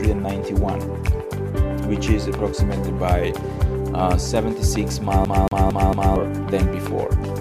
391 which is approximately by uh, 76 miles more than before.